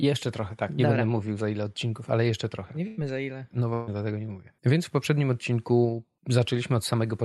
Jeszcze trochę, tak. Nie Dobra. będę mówił za ile odcinków, ale jeszcze trochę. Nie wiemy za ile. No właśnie, dlatego nie mówię. Więc w poprzednim odcinku zaczęliśmy od samego